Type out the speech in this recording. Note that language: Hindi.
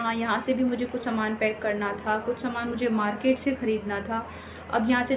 यहाँ यहाँ से भी मुझे कुछ सामान पैक करना था कुछ सामान मुझे मार्केट से ख़रीदना था अब यहाँ से